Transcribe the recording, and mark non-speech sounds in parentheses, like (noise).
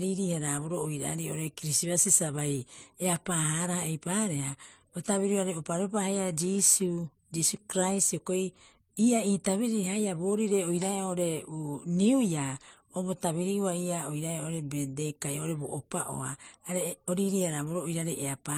riirii- haraboroo oiraarei oo'ore kirisibaasi sa bai eapaa- haaraha eipaareha, o tabirioarei oparoepa haia Jiisuu, Jiisuu krais hioko'i ii'aa ii tabiriri haia boorire oiraae (hesitation) oo'ore niuiaa o bo tabiri'ua oiraae oo'ore beddei kai oo'ore bo opa'oa. Are'e o riirii- haraboroo oiraarei